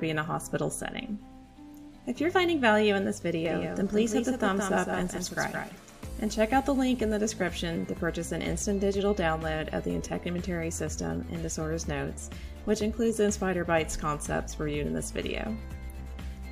in a hospital setting. If you're finding value in this video, then please hit the thumbs up and subscribe and check out the link in the description to purchase an instant digital download of the integumentary system and disorders notes, which includes the spider bites concepts reviewed in this video.